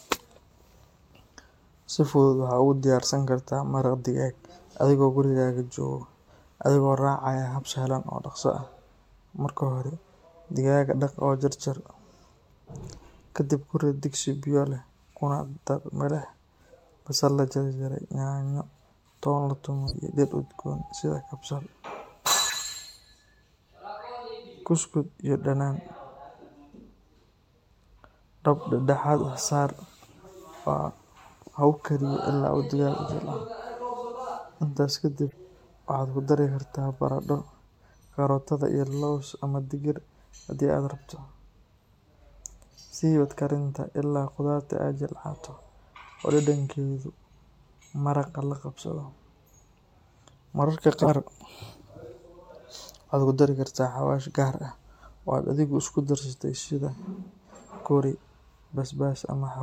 Si fudud waxaad u gudiyarsan kartaa maraq digaag adigoo guriga jooga adigoo raacaya hab sahlan oo dhaqso ah. Marka hore digaagga dhaq oo jarjar, kadib ku rid digsi biyo leh kuna dar milix, basal la jarjaray, yaanyo, toon la tumay iyo dhir udgoon sida kabsar, kuskud iyo dhanaan. Dab dhexdhexaad ah saar oo ha u kariyo ilaa uu digaaggu jilco. Intaas kadib waxaad ku dari kartaa baradho, karootada iyo lows ama digir haddii aad rabto. Sii wad karinta ilaa khudaartu ay jilcato oo dhadhankeedu maraqa la qabsado. Mararka qaar waxaad ku dari kartaa xawaash gaar ah oo aad adigu isku darsatay sida curry, basbaas ama